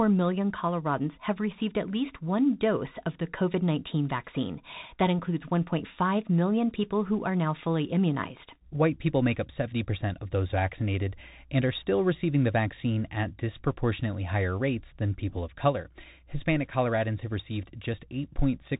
million Coloradans have received at least one dose of the COVID 19 vaccine. That includes 1.5 million people who are now fully immunized white people make up 70% of those vaccinated and are still receiving the vaccine at disproportionately higher rates than people of color. Hispanic Coloradans have received just 8.6%